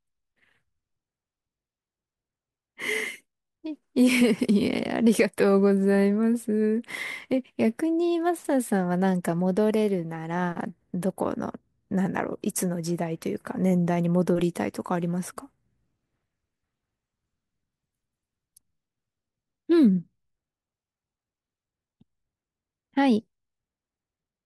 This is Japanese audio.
いえいえ、ありがとうございます。え、逆にマスターさんはなんか戻れるなら、どこの、なんだろう、いつの時代というか年代に戻りたいとかありますかうん。はい。